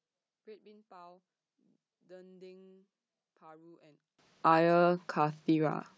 Red Bean Bao Dendeng Paru and Air Karthira